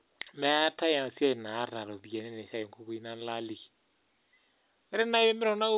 meetae esiai naa iropiyiani naijio enoo inkukui nanu laajoki ore naaji